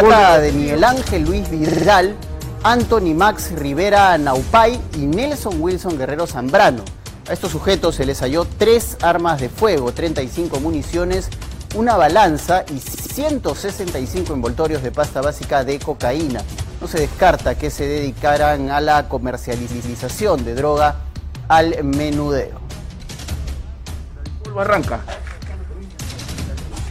trata de Miguel Ángel Luis Vidal, Anthony Max Rivera Naupay y Nelson Wilson Guerrero Zambrano. A estos sujetos se les halló tres armas de fuego, 35 municiones, una balanza y 165 envoltorios de pasta básica de cocaína. No se descarta que se dedicaran a la comercialización de droga al menudeo. Arranca.